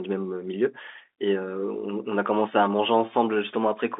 du même euh, milieu et euh, on, on a commencé à manger ensemble justement après coup.